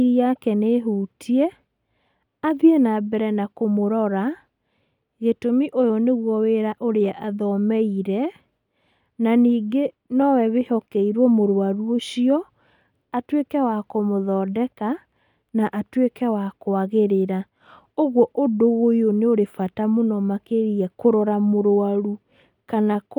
yake nĩ hutie, athiĩ nambere na kũmũrora, gĩtumi ũyũ nĩguo wĩra ũrĩa athomeire, na nĩngĩ nowe ehokeire mũrwaru ũcio, atuĩke wa kũmũthondeka, na atuĩke wa kũagĩrĩra. Ũguo ũndũ ũyũ ũrĩ bata makĩrĩa kũrora mũrwaru, kana kũ